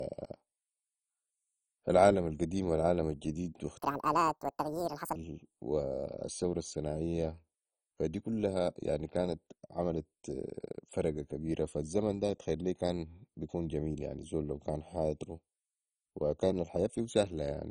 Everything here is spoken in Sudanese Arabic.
العالم القديم والعالم الجديد واختراع الالات والتغير الحصل والثوره الصناعية فدي كلها يعني كانت عملت فرقة كبيره فا الزمن ده أنا اتخيل لي كان بكون جميل الزول لو كان حاضرو وكان الحياه فيهو ساهله